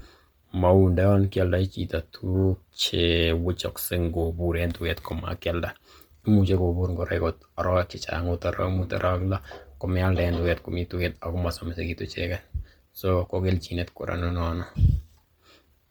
Mou ndo yon kealdai chito tuguk che wechokse ngobur en tuget komakialda. Imuche kobur ngoroik agot arawek che chnag agot arawek mut araweklo komealda en tuget komi tuget ago mosomisegitu icheget, so ko kelchinet kora nono.